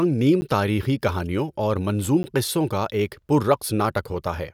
نیم تاریخی کہانیوں اور منظوم قصّوں کا ایک پر رقص ناٹک ہوتا ہے۔